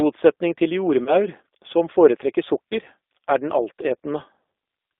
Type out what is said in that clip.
motsetning til jordmaur, som foretrekker sukker, er den altetende.